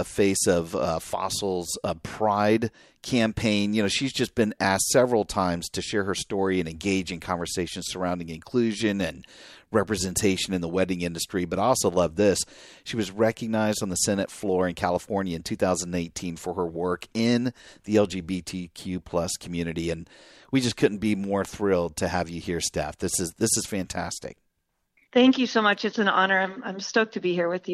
face of uh, Fossil's uh, Pride campaign. You know, she's just been asked several times to share her story and engage in conversations surrounding inclusion and representation in the wedding industry. But I also love this. She was recognized on the Senate floor in California in 2018 for her work in the LGBTQ plus community. And we just couldn't be more thrilled to have you here, Steph. This is this is fantastic. Thank you so much. It's an honor. I'm, I'm stoked to be here with